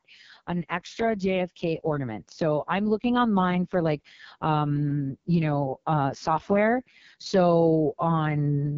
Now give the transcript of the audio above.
an extra JFK ornament. So I'm looking online for like, um, you know, uh, software. So on